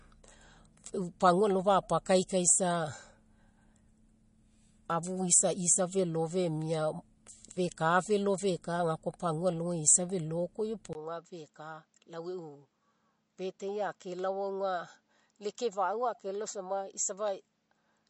e'u pagua lo fapakaikaisa afu isa, isa felo feka felo feka ga koa pagua alogai isa felo koa iopoga feka, lau e'u birthday akelao auga lau ekefa'au akelao samaga